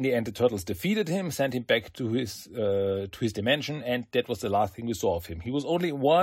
the end, the turtles defeated him, sent him back to his uh, to his dimension, and that was the last thing we saw of him. He was only one